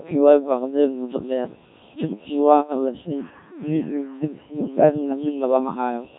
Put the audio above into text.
way baqdeen mudo daan, dirti way qalashay, biyo ,did iyo baad na mid lamahayo.